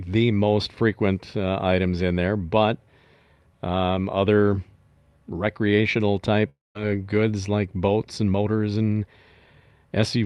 the most frequent uh, items in there, but um, other recreational type uh, goods like boats and motors and